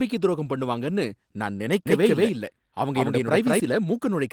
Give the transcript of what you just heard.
நம்பிக்கை துரோகம் பண்ணுவாங்கனு நான் நினைக்கவே இல்ல. அவங்க என்னோட பிரைவசில மூக்கை